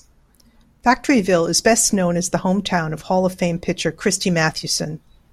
Factoryville is best known as the hometown of Hall of Fame pitcher Christy Mathewson.